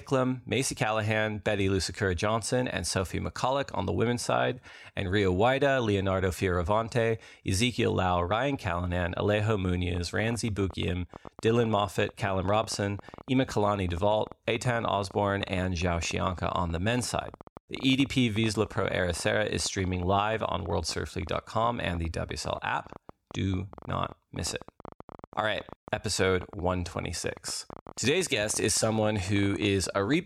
Picklum, Macy Callaghan, Bettylou Sakura Johnson, and Sophie McCulloch on the women's side, and Rio Waida, Leonardo Fioravanti, Ezekiel Lau, Ryan Callinan, Alejo Munoz, Ramzi Boukhiam, Dylan Moffat, Callum Robson, Imaikalani DeVault, Ethan Osborne, and João Chianca on the men's side. The EDP Vissla Pro Ericeira is streaming live on WorldSurfLeague.com and the WSL app. Do not miss it. All right, episode 126. Today's guest is someone who is a repeat